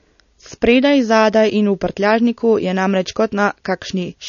Spredaj, zadaj in v prtljažniku je namreč kot na kakšni